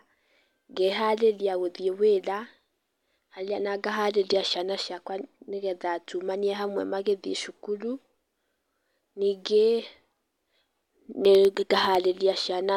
ngeharĩria gũthiĩ wĩra, na ngaharĩria ciana ciakwa nĩgetha tumanie hamwe magĩthiĩ cukuru, ningĩ, ngaharĩria